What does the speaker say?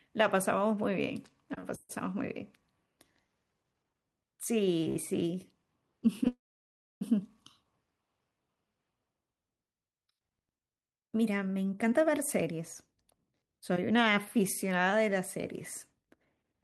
la pasamos muy bien, la pasamos muy bien. Sí, sí. Mira, me encanta ver series. Soy una aficionada de las series.